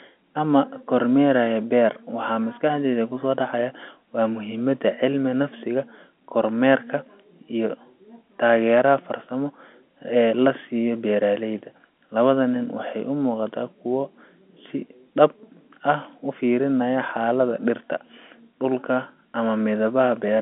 ama kormeeraya beer, waxa maskaxdayda ku soo dhacaya waa muhiimadda cilmi nafsiga, kormeerka, iyo taageerada farsamo ee la siiyo beeraleyda. Labada nin waxay u muuqdaan kuwo si dhab ah u fiirinaya xaaladda dhirta, dhulka, ama midhaha beeraha